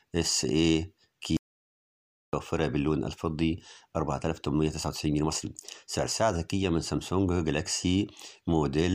اس اي كي متوفرة باللون الفضي 4899 جنيه مصري سعر ساعة ذكية من سامسونج جلاكسي موديل